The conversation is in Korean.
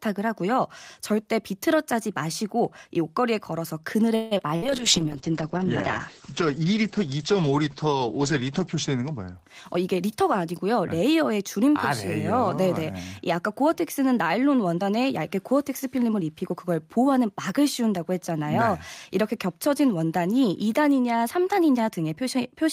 세탁을 하고요. 절대 비틀어 짜지 마시고 이 옷걸이에 걸어서 그늘에 말려주시면 된다고 합니다. 예. 저 2리터, 2.5리터 옷에 리터 표시되는건 뭐예요? 어, 이게 리터가 아니고요. 네. 레이어의 줄임 아, 표시예요. 아, 네네. 네. 이 아까 고어텍스는 나일론 원단에 얇게 고어텍스 필름을 입히고 그걸 보호하는 막을 씌운다고 했잖아요. 네. 이렇게 겹쳐진 원단이 2단이냐 3단이냐 등의 표시,